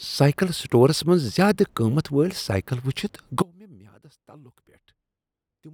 cycle stores منٛز زیٛادٕ قۭمتھ وٲلۍ سایکل ؤچھتھ گوٚو تمو